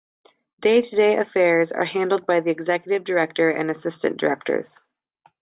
Day-to-day affairs are handled by the Executive Director and Assistant Directors.